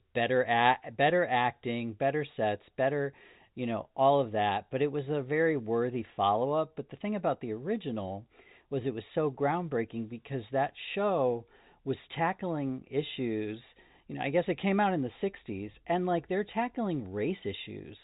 better act, better acting, better sets, better, you know, all of that. But it was a very worthy follow up. But the thing about the original was it was so groundbreaking because that show was tackling issues. You know, I guess it came out in the '60s, and like they're tackling race issues